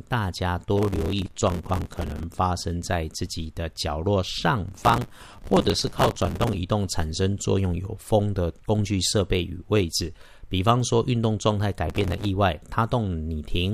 大家多留意状况，可能发生在自己的角落上方，或者是靠转动移动产生作用有风的工具设备与位置。比方说运动状态改变的意外，他动你停，